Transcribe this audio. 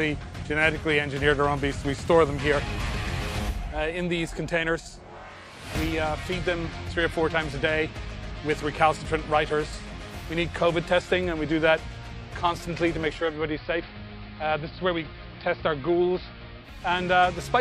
genetically engineered our own beasts. We store them here uh, in these containers. We uh, feed them three or four times a day with recalcitrant writers. We need COVID testing, and we do that constantly to make sure everybody's safe. Uh, this is where we test our ghouls. And uh, despite